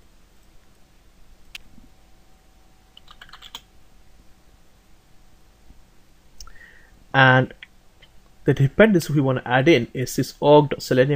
and the dependency we want to add in is this org selenium